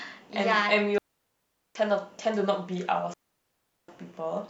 and and we tend of tend to not be yourself of people